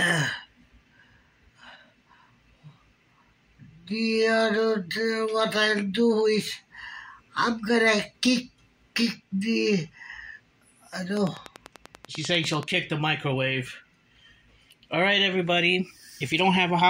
Uh, the other what I'll do is I'm gonna kick kick the I know. She's saying she'll kick the microwave. Alright everybody. If you don't have a hot